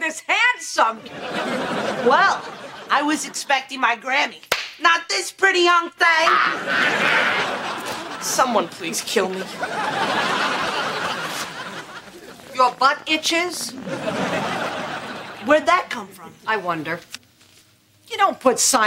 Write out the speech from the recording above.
this handsome. Well, I was expecting my Grammy. Not this pretty young thing. Someone please kill me your butt itches? Where'd that come from? I wonder. You don't put signs